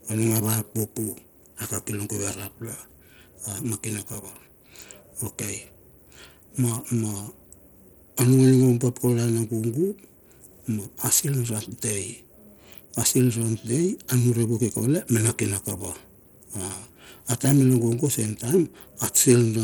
anung ava pupu a kakil guve rap la ma kina kava. Okai ma ma anung ning aubap kaule ana gugu ma a cilrans dai. cilrans dai a nunure woki kaule mena kinakava a ataem mila gugu seim taem acilrens